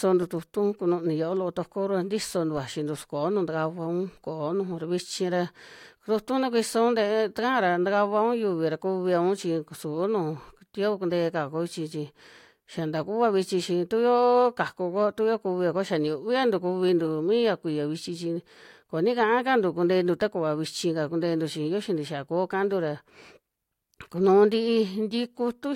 tu'utu kununi yo'ó loo tokoru a ntisontu vaxintu su koo nuju takavaun, koo nuju ra vichi ra tu'utu na kuison te takaa ra takavaun yuvi ra kuviaun, chi suu nu tievo kuntekao kua vichi chi xa nta kua vichi chi tu yoo kaku kuo, a tu yo kuvia kuyo, xia ni yuviantu kuvintu mi ya kuiya vichi chi ko ni kaa kantu kuntentu ta kuva vichi'ka kuntentu, chi yo xia ntii xia'a kuo kantu ra, kunuu ntii, ntikutu